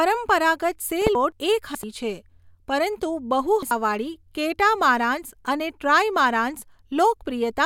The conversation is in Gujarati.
પરંપરાગત એક છે, પરંતુ બહુ હલેસાવાળી કેટામારાન્સ અને ટ્રાઇમારાન્સ લોકપ્રિયતા